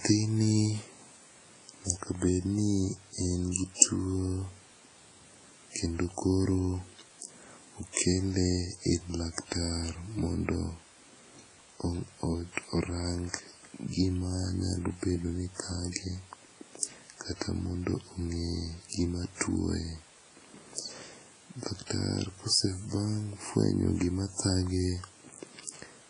Nyathini nyaka bed ni en gi tuo. Kendo koro okel ir laktar mondo orang gima nyaka bed ni thage kata mondo o ng'e gima tuoye. Laktar kosefuenyo gima thage